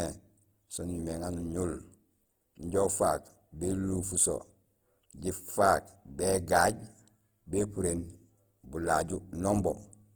so nuñumé éŋar nuñul injo ufaak béluuf so jifaak bégay bépuréén bulaju non bo